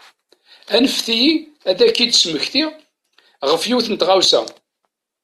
Anfet-iyi ad k-id-smektiɣ ɣef yiwet n tɣawsa.